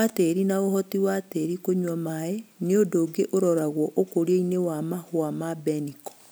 tĩri na ũhoti wa tĩri kũnywa maĩ nĩundu ũngĩ wa ũroragwa ũkũriainĩ wa Mahũa ma mbeniko